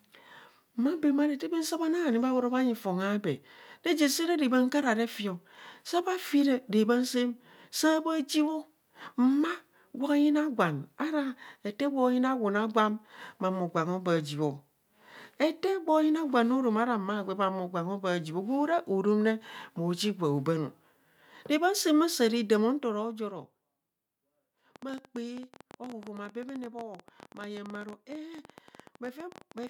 Mma baam ara ete baam saa bhani bhabhoro bhanyi fon aa bee reje see rebhaan kara refio saa bhafi rebhạạn sạạm saa bha ji bho mma gwo yina gwan ara ete gwo yina wuna gwam bha humo gwan obee bha jibho ete gwo yina gwan orom ara mma gwe bha humo gwan obee bha ji bho gwo raa orom re moo ji gwa hobaan rabaam saam saa radaamo ntoro joro bha kpaa ohuhuma bemene bho, bha yeng bha ro ee bheve